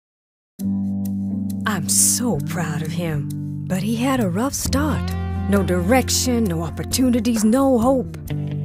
I'm so proud of him. But he had a rough start. No direction, no opportunities, no hope.